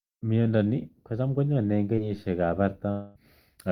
Mindo ni kocham ko nyone ing kenyishek ap artam(40)